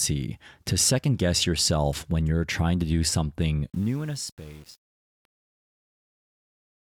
to second guess yourself when you're trying to do something new in a space where you have no direct experience